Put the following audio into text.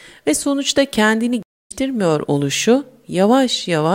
ve sonuçta kendini geliştirmiyor oluşu yavaş